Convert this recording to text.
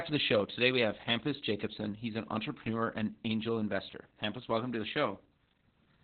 to the show. Today we have Hampus Jacobson. He's an entrepreneur and angel investor. Hampus, welcome to the show.